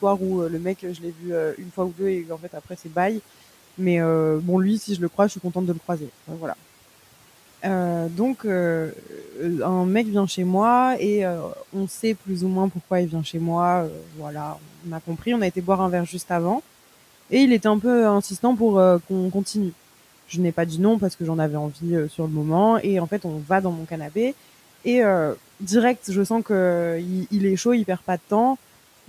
histoires où le mec, je l'ai vu une fois ou deux et en fait, après, c'est bail. Mais euh, bon, lui, si je le crois, je suis contente de le croiser. voilà. Euh, donc, euh, un mec vient chez moi et on sait plus ou moins pourquoi il vient chez moi. voilà, on a compris. On a été boire un verre juste avant. Et il était un peu insistant pour qu'on continue. Je n'ai pas dit non parce que j'en avais envie sur le moment. Et en fait, on va dans mon canapé. Et direct, je sens qu'il il est chaud, il perd pas de temps.